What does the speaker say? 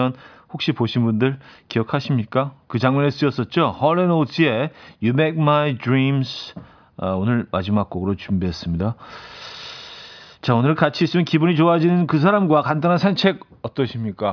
혹시 보신 분들 기억하십니까? 그 장면에 쓰였었죠. 헐앤오즈의 You Make My Dreams 아, 오늘 마지막 곡으로 준비했습니다. 자, 오늘 같이 있으면 기분이 좋아지는 그 사람과 간단한 산책 어떠십니까?